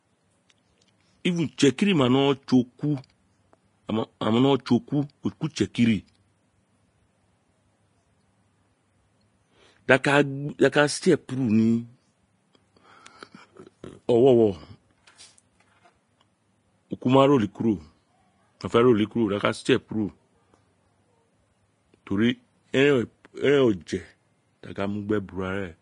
itsekiri mano tse oku a ma no a ma no tse oku oku itsekiri da ka se epuru ni owowo oku ma fe re oli kuro di a ka se epuru to ri eren oje ti a ka mu gbi ebura ren